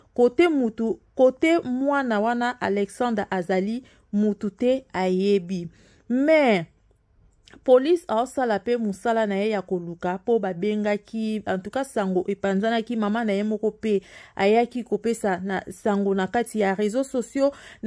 kote mutu kote mwana wana alexandre azali mutu te ayebi mais polise aosala mpe mosala na ye ya koluka mpo babengaki antuka sango epanzanaki mama na ye moko mpe ayaki kopesa na sango na kati ya réseau sociaux